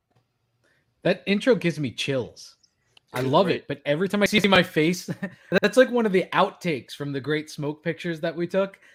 That intro gives me chills. I love Great. it, but every time I see my face, that's like one of the outtakes from the Great Smoke pictures that we took,